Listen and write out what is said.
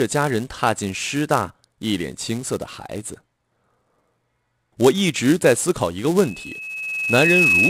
着家人踏进师大、一脸青涩的孩子。我一直在思考一个问题：男人如